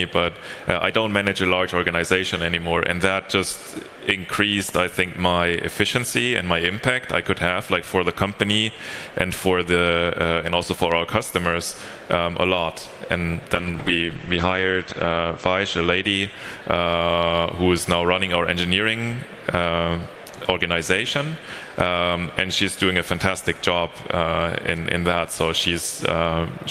but uh, I don't manage a large organization anymore, and that just increased, I think, my efficiency and my impact I could have, like for the company, and for the uh, and also for our customers um, a lot. And then we we hired uh, Faish, a lady who is now running our engineering organization, um, and she's doing a fantastic job uh, in in that. So she's uh,